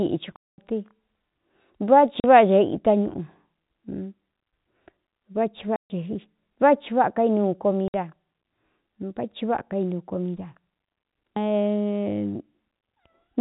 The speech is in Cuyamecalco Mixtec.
chiꞌi hoklatɨ vá chi váꞌ ca itá ñuꞌu vává chi váꞌka inuu komída váchi váka inuu comída